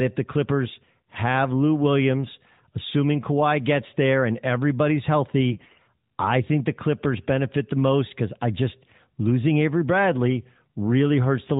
if the Clippers have Lou Williams, assuming Kawhi gets there and everybody's healthy, I think the Clippers benefit the most because I just losing Avery Bradley really hurts the